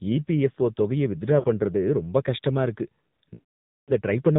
EPFO தொகைய withdraw பண்றது ரொம்ப கஷ்டமா இருக்கு, அத ட்ரை பண்ண